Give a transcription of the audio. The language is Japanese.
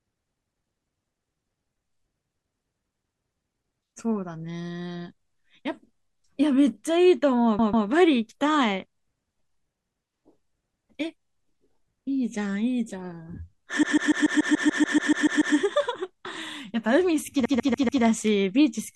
そうだね。やっ、いや、めっちゃいいと思う。バリ行きたい。え、いいじゃん、いいじゃん。やっぱ海好きだし、ビーチ好